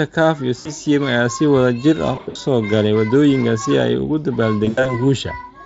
CUF iyo CCM ayaa si wada jir ah u soo galay waddooyinka si ay ugu dabaaldegaan guusha.